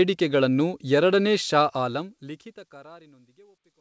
ಬೇಡಿಕೆಗಳನ್ನು ಎರಡನೇ ಶಾ ಆಲಂ ಲಿಖಿತ ಕರಾರಿನೊಂದಿಗೆ